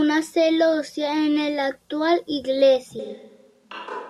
una celosía en el actual iglesia.